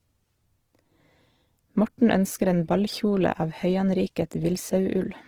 Morten ønsker en ballkjole av høyanriket villsauull.